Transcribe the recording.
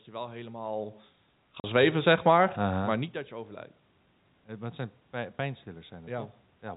je wel helemaal gaat zweven, zeg maar, maar niet dat je overlijdt. Eh, maar het zijn pijnstillers, zijn het ja. toch? Ja,